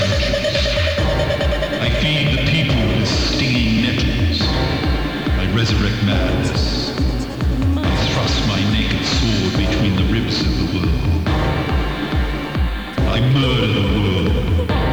sanctions. I feed the people with stinging nettles. I resurrect madness. I thrust my naked sword between the ribs of the world. I murder the world.